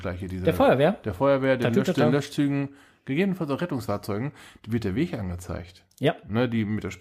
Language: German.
gleich hier diese? Der Feuerwehr. Der Feuerwehr, den, Lösch, den Löschzügen, gegebenenfalls auch Rettungsfahrzeugen, wird der Weg angezeigt. Ja. Ne, die mit der